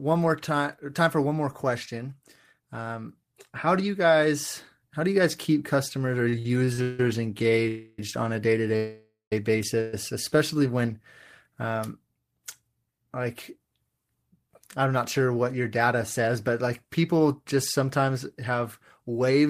one more time time for one more question um, how do you guys how do you guys keep customers or users engaged on a day-to-day basis especially when um, like I'm not sure what your data says, but like people just sometimes have waves